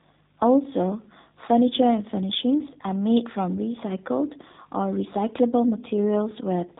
also furniture and furnishings are made from recycled or recyclable materials where